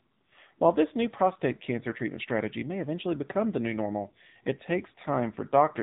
While this new prostate cancer treatment strategy may eventually become the new normal, it takes time for doctors